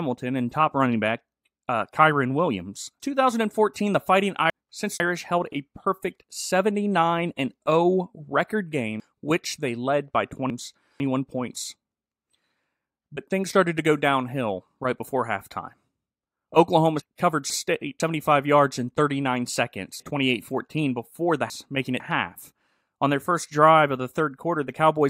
Hamilton and top running back uh, Kyren Williams. Since 2014, the Fighting Irish held a perfect 79 and 0 record games, which they led by 21 points. But things started to go downhill right before halftime. Oklahoma State covered 75 yards in 39 seconds, making it 28 14 before the half. On their first drive of the third quarter, the Cowboys